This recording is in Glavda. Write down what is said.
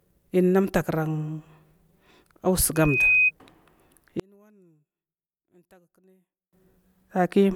inwan mtakra usgamda inwan tagak nai taki